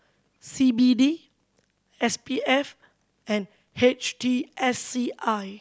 C B D S P F and H T S C I